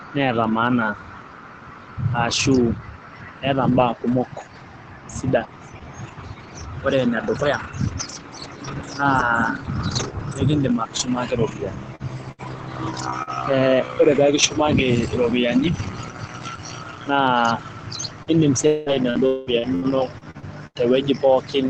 neeta maanan ashuvetaa mbaa kumok sidan ore en dukuya ekindim atushumaki ropiyani tenikishumaki ropiyani na indim ake aitu nona ropiyani tewueji pookin